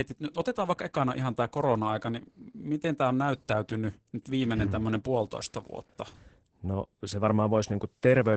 nyt otetaan vaikka ekana ihan tämä korona-aika, niin miten tämä on näyttäytynyt nyt viimeinen mm. tämmöinen puolitoista vuotta? No se varmaan voisi niin terveydenhuollon